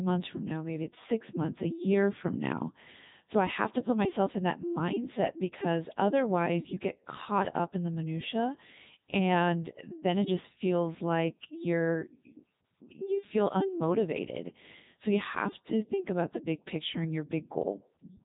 months from now. Maybe it's six months, a year from now. So I have to put myself in that mindset because otherwise you get caught up in the minutia and then it just feels like you're, you feel unmotivated. So you have to think about the big picture and your big goal.